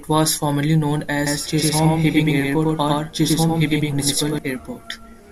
was formerly known as Chisholm-Hibbing Airport or Chisholm-Hibbing Municipal Airport.